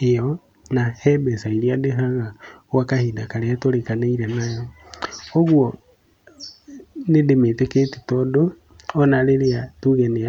ĩyo, na he mbeca iria ndĩhaga gwa kahinda karia tũrĩkanĩire nao, ũgũo nĩ ndĩmĩtĩkĩtie tondũ, ona rĩrĩa tũge nĩ ya